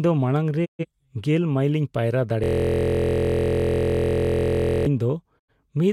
ᱫᱚ ᱢᱟᱲᱟᱝ ᱨᱮ ᱑᱐ ᱢᱟᱭᱤᱞᱤᱧ ᱯᱟᱭᱨᱟ ᱫᱟᱲᱮᱭᱟᱜ ᱤᱧ ᱫᱚ ᱑